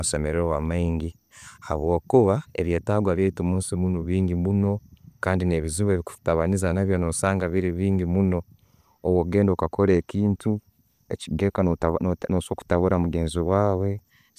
amasemererwa amaingi habwokuba ebyetago byaitu munsi munu bingi muno kandi nebizibu ebikutabaniza osanga biri bingi muno obwo genda okakora ekintu, ekigarukaho, no sobora kutabura mugenzi wawe,